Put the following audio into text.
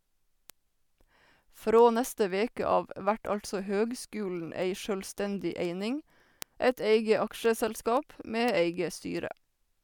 Frå neste veke av vert altså høgskulen ei sjølvstendig eining, eit eige aksjeselskap med eige styre.